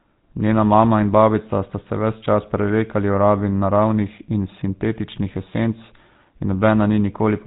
Njena mama in babica sta se ves čas prerekali o rabi naravnih in sintetičnih esenc in nobena ni nikoli